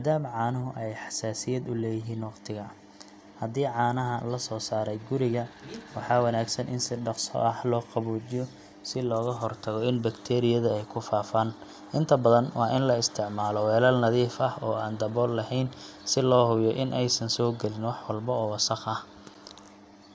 maadaama caanuhu ay xasaasiyad u leeyihiin waqtiga. Haddii caanaha la soo saaray guriga, waxaa wanaagsan in si dhaqso ah loo qaboojiyo si looga hortago in bakteeriyada ay ku faafaan. Inta badan, waa in la isticmaalo weelal nadiif ah oo aan dabool lahayn si loo hubiyo in aysan soo galin wax walba oo wasakh ah.